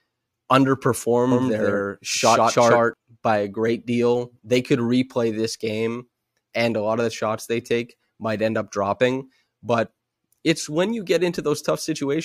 underperformed their shot chart by a great deal. They could replay this game, and a lot of the shots they take might end up dropping. But it's when you get into those tough situations